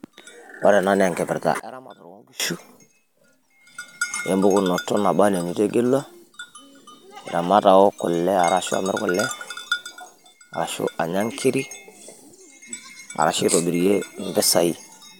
ore ena naa enkipirta eramare oo nkishu, naba anaa enitegelua, aramat aok kule ashu amir kule, ashu anya nkiri, ashu aitobirie impisai,